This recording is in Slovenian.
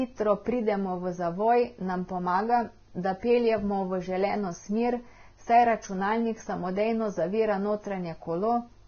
prehitro pridemo v zavoj, nam pomaga, da peljemo v želeno smer, saj računalnik samodejno zavira notranje kolo,